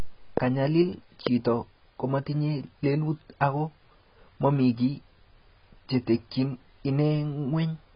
Kanyalil chito komotinye lelut ako momekiy chetekyin ine ngweny